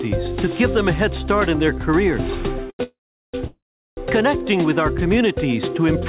to give them a head start in their careers. Connecting with our communities to